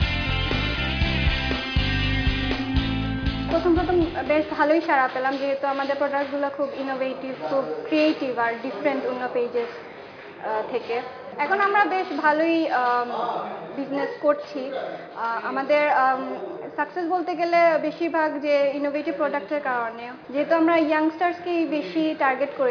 বেশ ভালোই সারা পেলাম যেহেতু আমাদের প্রোডাক্টগুলো খুব ইনোভেটিভ খুব ক্রিয়েটিভ আর ডিফারেন্ট অন্য পেজেস থেকে এখন আমরা বেশ ভালোই বিজনেস করছি আমাদের সাকসেস বলতে গেলে বেশিরভাগ যে ইনোভেটিভ প্রোডাক্টের কারণে যেহেতু আমরা ইয়াংস্টার্সকেই বেশি টার্গেট